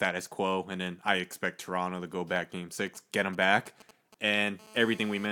status quo. And then I expect Toronto to go back game six, get them back and everything we